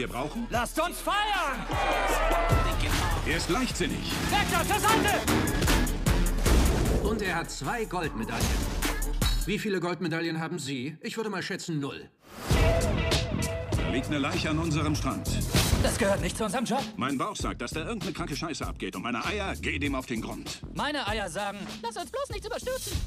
wir brauchen? Lasst uns feiern! Er ist leichtsinnig. Weg zur Seite! Und er hat zwei Goldmedaillen. Wie viele Goldmedaillen haben Sie? Ich würde mal schätzen, null. Da liegt eine Leiche an unserem Strand. Das gehört nicht zu unserem Job. Mein Bauch sagt, dass da irgendeine kranke Scheiße abgeht. Und meine Eier, gehen dem auf den Grund. Meine Eier sagen, lass uns bloß nichts überstürzen.